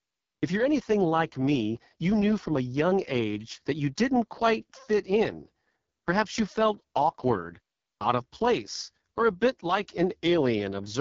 If you're anything like me, you knew from a young age that you didn't quite fit in. Perhaps you felt awkward, out of place, are a bit like an alien